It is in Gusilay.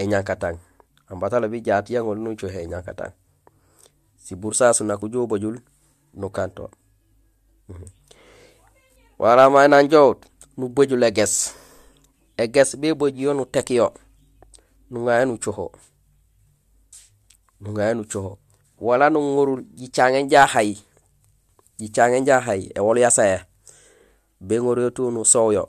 éñankatang, aan bat alobi jaat yaŋoli nucohohé éñankatang. Sibuur sasu nak ujoow ubajul nukanto, wala may nang joowut, nubajool égéés, égéés bébajul yo nutéék yo nuŋa yo nucoho, nuŋa yo nucoho wala nuŋorul jicaŋéén jahay, yicaŋéén jahay, éwool sa sayé, béŋoruyo tout nusoow yo